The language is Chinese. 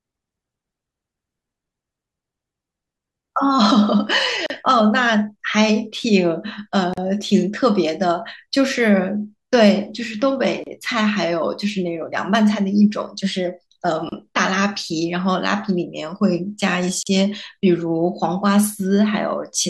哦 哦，那还挺呃挺特别的，就是对，就是东北菜，还有就是那种凉拌菜的一种，就是嗯、呃大拉皮，然后拉皮里面会加一些，比如黄瓜丝，还有其